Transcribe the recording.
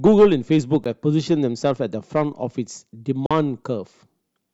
Google and Facebook are positioned themselves at the front of this demand curve